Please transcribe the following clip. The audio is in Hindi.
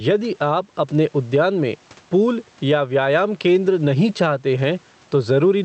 यदि आप अपने उद्यान में पूल या व्यायाम केन्द्र नहीं चाहते हैं तो जरूरी